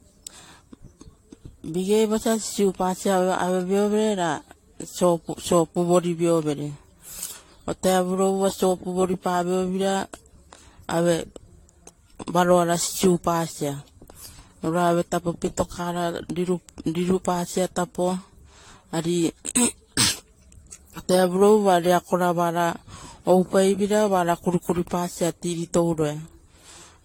Vigei vosa sisiusa avaviovere, ra sopu vori vio vere, o taevuro vu, uva sopu voripa vioveira, varo sisiupasa. Ora ave pitoka rirupasa tapo, ari otae vurovu, uva riakora vara oupaiveira, vara kuripasa tiri touro ia.